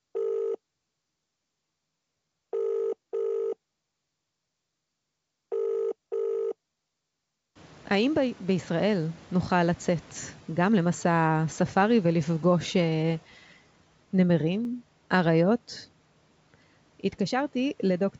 האם ב- בישראל נוכל לצאת גם למסע ספארי ולפגוש אה, נמרים, אריות? התקשרתי לדוקטור